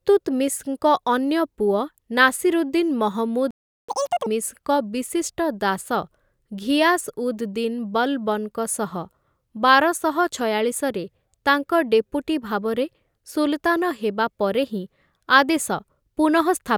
ଇଲ୍‌ତୁତ୍‌ମିଶ୍‌ଙ୍କ ଅନ୍ୟ ପୁଅ ନାସିରୁଦ୍ଦିନ୍‌-ମହମୁଦ୍‌ ଇଲ୍‌ତୁତ୍‌ମିଶ୍‌ଙ୍କ ବିଶିଷ୍ଟ ଦାସ ଘିଆସ୍‌-ଉଦ୍‌-ଦିନ୍‌-ବଲ୍‌ବନ୍‌ଙ୍କ ସହ ବାରଶହ ଛୟାଳିଶରେ ତାଙ୍କ ଡେପୁଟି ଭାବରେ ସୁଲତାନ ହେବା ପରେ ହିଁ ଆଦେଶ ପୁନଃସ୍ଥାପିତ